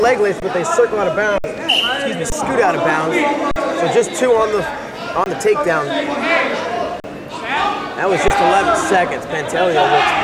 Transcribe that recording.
leg lace, but they circle out of bounds. Excuse me, scoot out of bounds. So just two on the on the takedown. That was just 11 seconds. Pantaleo looks